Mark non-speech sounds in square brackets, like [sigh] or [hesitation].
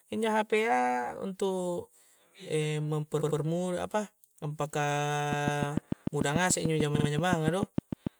injo hp a untu' [hesitation] mempermu [hesitation] apa ampaka muda ngasek injo jama-jamang a do